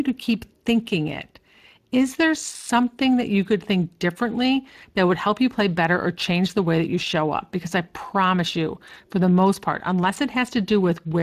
to keep thinking it? Is there something that you could think differently that would help you play better or change the way that you show up? Because I promise you, for the most part, unless it has to do with where